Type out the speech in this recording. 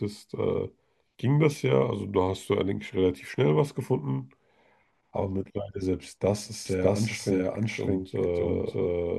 wolltest, äh, ging das ja. Also da hast du eigentlich relativ schnell was gefunden. Aber mittlerweile selbst das ist sehr anstrengend und äh,